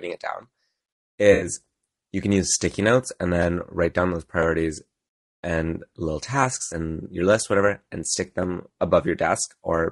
it down, is you can use sticky notes and then write down those priorities and little tasks and your list, whatever, and stick them above your desk or